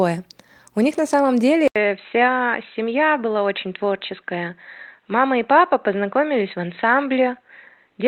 У них на самом деле вся семья была очень творческая. Мама и папа познакомились в ансамбле, дедушка